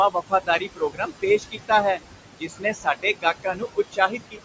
ਵਫ਼ਾਦਾਰੀ programme ਪੇਸ਼ ਕੀਤਾ ਹੈ ਜਿਸ ਨੇ ਸਾਡੇ ਗਾਹਕਾਂ ਨੂੰ ਉਤਸ਼ਾਹਿਤ